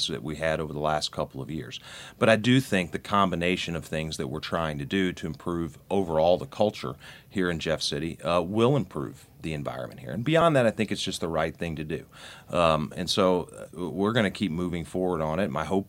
that we had over the last couple of years. But I do think the combination of things that we're trying to do to improve overall the culture here in Jeff City uh, will improve the environment here. And beyond that, I think it's just the right thing to do. Um, and so uh, we're going to keep moving forward on it. My hope